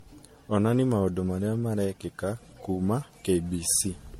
onania maũndũ marĩa marekĩka kuuma k. b. c.